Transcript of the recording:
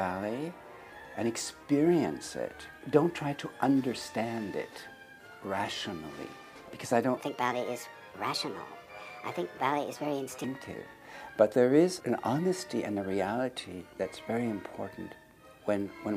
ballet and experience it. Don't try to understand it rationally, because I don't think ballet is rational. I think ballet is very instinctive. But there is an honesty and a reality that's very important when, when